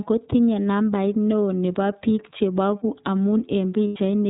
kotinye nambait neo nebo bik chebeku amun eng pichait